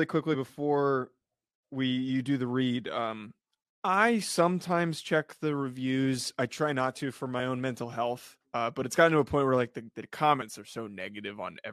quickly before we you do the read. Um, I sometimes check the reviews. I try not to for my own mental health uh, but it's gotten to a point where like the, the comments are so negative on